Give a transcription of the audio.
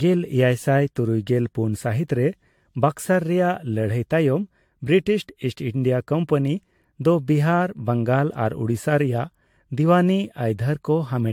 ᱜᱮᱞᱮᱭᱟᱭᱥᱟᱭ ᱛᱩᱨᱩᱭᱜᱮᱞ ᱯᱩᱱ ᱥᱟᱦᱤᱛ ᱨᱮ ᱵᱚᱠᱥᱟᱨ ᱨᱮᱭᱟᱜ ᱞᱟᱹᱲᱟᱹᱭ ᱛᱟᱭᱚᱢ, ᱵᱨᱤᱴᱤᱥ ᱤᱥᱴ ᱤᱱᱰᱤᱭᱟᱹ ᱠᱳᱢᱯᱟᱱᱤ ᱫᱚ ᱵᱤᱦᱟᱨ, ᱵᱟᱝᱟᱞ ᱟᱨ ᱩᱰᱤᱥᱟ ᱨᱮᱭᱟᱜ ᱫᱤᱣᱟᱱᱤ ᱟᱹᱭᱫᱷᱟᱹᱨ ᱠᱚ ᱦᱟᱢᱮᱴ